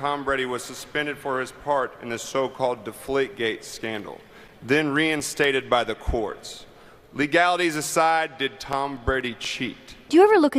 Tom Brady was suspended for his part in the so-called Deflategate scandal, then reinstated by the courts. Legalities aside, did Tom Brady cheat? Do you ever look